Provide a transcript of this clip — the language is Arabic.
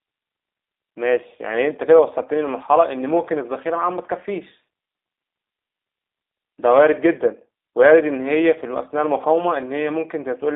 ماشي يعني انت كده وصلتني لمرحله ان ممكن الذخيره معاهم ما تكفيش ده وارد جدا وارد ان هي في اثناء المقاومه ان هي ممكن تقول